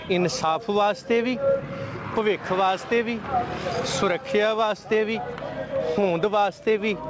ਇਨਸਾਫ ਵਾਸਤੇ ਵੀ ਭਵਿੱਖ ਵਾਸਤੇ ਵੀ ਸੁਰੱਖਿਆ ਵਾਸਤੇ ਵੀ ਹੋਂਦ ਵਾਸਤੇ ਵੀ